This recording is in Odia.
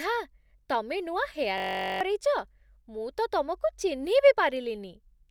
ତମେ ନୂଆ ହେୟାର୍ କରେଇଚ! ମୁଁ ତ ତମକୁ ଚିହ୍ନି ବି ପାରିଲିନି!